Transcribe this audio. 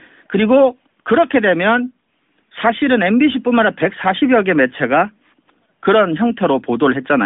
그리고 그렇게 되면 사실은 MBC뿐만 아니라 140여 개 매체가 그런 형태로 보도를 했잖아요.